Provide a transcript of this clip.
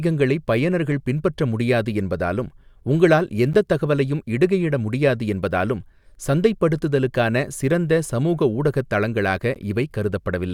வணிகங்களைப் பயனர்கள் 'பின்பற்ற' முடியாது என்பதாலும் உங்களால் எந்தத் தகவலையும் இடுகையிட முடியாது என்பதாலும் சந்தைப்படுத்துதலுக்கான சிறந்த சமூக ஊடகத் தளங்களாக இவை கருதப்படவில்லை.